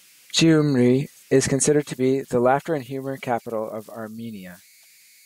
Gyumri is considered to be the "laughter and humor capital" of Armenia.